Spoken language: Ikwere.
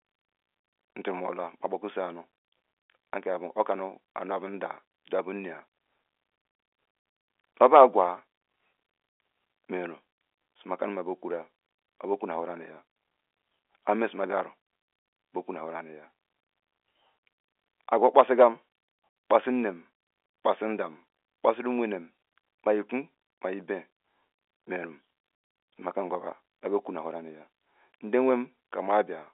makpakusa oka anu wa bu nnen nu ndalo buakwo ohan merum si ma ka mabia rural my bia kunahural anu yor ohan meron si ma bia ro bia kunahuranya akwo okpasigam kpasi nne kpa si ndam kpasi rumiwene ny itewu my iben merun si kma nquan my bio quana who ranu ya nde wem teama bia